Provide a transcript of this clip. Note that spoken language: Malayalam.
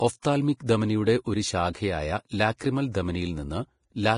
ഒഫ്താൽമിക് ധമനിയുടെ ഒരു ശാഖയായ ലാക്രിമൽ ധമനിയിൽ നിന്ന്